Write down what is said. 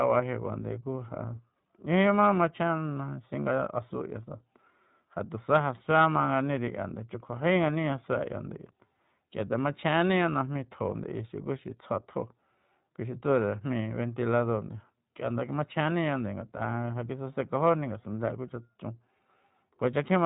ndaba kjiakunde ku ja 'ñujíma machjen singa asu k'iasa ja tusa ja sué manganíri k'iande chukjuajínganiña sue k'iande ayi k'ia nde machjenníña namji tjóonde ayi xuku xi tsjua tjo kui xi tsure jmíi bentilador k'ia nde kjimachjeníña ngat'a nga ja kisasenkajóni ngasundée kuch chun kuacha kjima